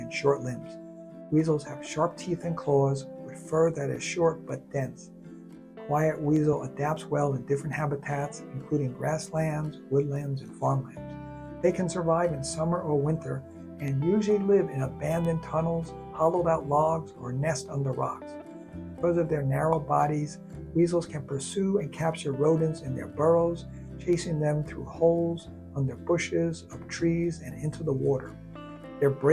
and short limbs. Weasels have sharp teeth and claws with fur that is short but dense quiet weasel adapts well in different habitats, including grasslands, woodlands, and farmlands. They can survive in summer or winter and usually live in abandoned tunnels, hollowed out logs, or nest under rocks. Because of their narrow bodies, weasels can pursue and capture rodents in their burrows, chasing them through holes, under bushes, up trees, and into the water. They're